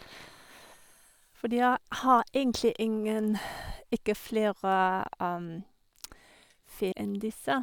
Fordi jeg har egentlig ingen ikke flere enn disse.